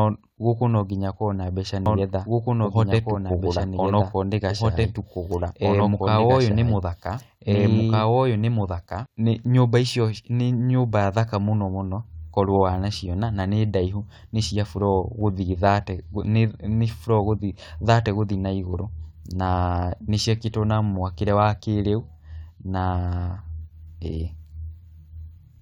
gũkũ no nginya ũkorwo na mbeca nĩgetha ũhote tu kũgũra onakorwo nĩ gacai. Mũkawa ũyũ nĩ mũthaka, nĩ, nĩ nyũmba icio, nĩ nyũmba thaka mũno mũno korwo wanaciona na nĩ ndaihu nĩ cia floor gũthiĩ thate nĩ floor thate gũthiĩ na igũrũ, na nĩciakĩtwo na mwakĩre wa kĩrĩu, na ĩĩ.